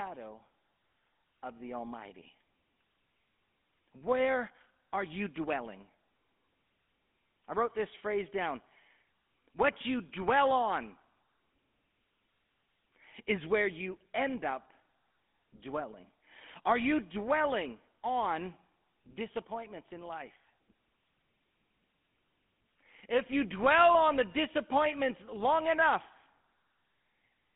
shadow of the Almighty. Where are you dwelling? I wrote this phrase down. What you dwell on is where you end up dwelling. Are you dwelling on disappointments in life? If you dwell on the disappointments long enough,